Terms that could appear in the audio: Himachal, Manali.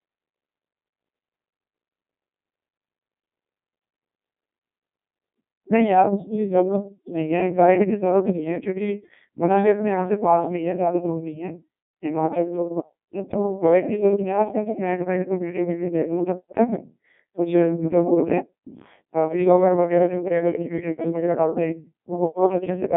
नहीं यार उसकी जरूरत नहीं है गाइड की जरूरत नहीं है क्योंकि मनाली अपने यहाँ से पास में ही है ज्यादा दूर नहीं है हिमाचल तो पास में है, तो गाइड की जरूरत नहीं है आजकल तो नेट वेट पर वीडियो वीडियो देख लो तब तक कुछ मतलब वो होते हैं व्लॉगर वगैरह जो ट्रेवल की वीडियोस वगैरह डालते हैं वो बहुत अच्छे से